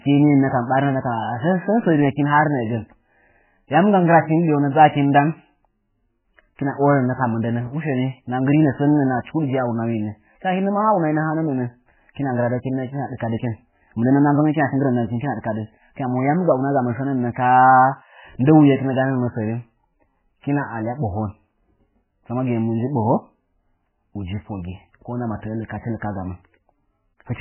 nɨ nə kam ɓarinə sən səringakin hə nə'əgan. Yam ga nggɨnakin liwonə dzəkin ndan. Hɨkina orənə kam mɨndənə ushenɨ nda nggɨrɨnə sənə na'ə achi huɗgiye a unanyinə. Ta hinə mə a unainə hanə nə'ə. Hikina nggirad ndangakin hɨkina ɗɨkaɗakini. Hɨkina monə yam ga unagamə sənə kə ndɨ nuyekɨnə gannanmə sarin? Hɨkina alya ɓohən. Tsamagɨya səə jnji ɓoho? Uji fogi ko ndama təə likachi lɨka gamɨn. səə